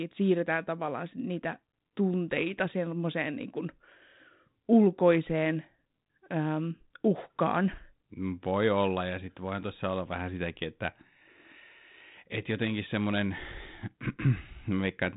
että siirretään tavallaan niitä tunteita semmoiseen niin ulkoiseen ähm, uhkaan. Voi olla, ja sitten voi tuossa olla vähän sitäkin, että, että jotenkin semmoinen veikkaan, että